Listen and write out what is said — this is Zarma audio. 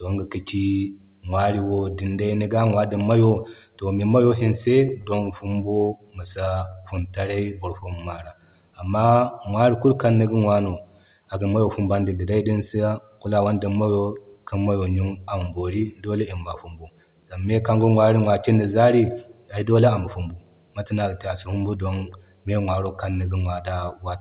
iga ka ci ŋwariwo din day niga ŋwa di moyo to ni moyo hinse don fumbo misi fun taray boro fo ma mara. Amma ŋwari kulu kan niga ŋwa no agin meyo fumbandi diday ni kulawan din mayo kin mayo ɲun ama boori dole ima ma fumbo. Zama nin kan ga ŋwari ŋwa cin da zari ay dole ama fumbu mate no agite asi fumbu don me ŋwaro kan niga ŋwa da watu